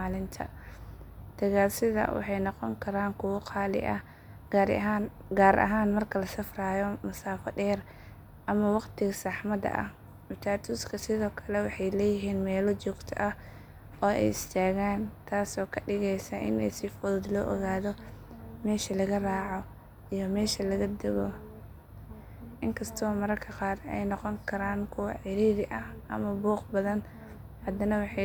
maalinta. Tagaasida waxay noqon karaan kuwo qaali ah, gaar ahaan marka la safrayo masaafo dheer ama waqtiga saxmadda ah. Matatuska sidoo kale waxay leeyihiin meelo joogto ah oo ay istaagaan taasoo ka dhigaysa in si fudud loo ogaado meesha laga raaco iyo meesha laga dago. Inkastoo mararka qaar ay noqon karaan kuwo ciriiri ah ama buuq badan, haddana waxay